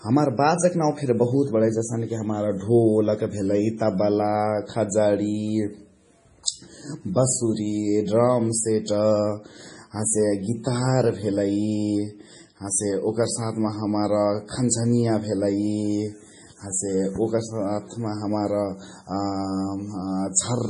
हमार बाजाक नाउ फेरी बहुत बणै जसने कि हमार ढोलक भेलाई, तबला, खजणि, बसुरि, ड्रमसेट्, हसे गितार भेलइ । हसे ओकर साथ मा हमार खानझनिया भेलइ । हसे ओकर साथ मा हमार अ झररा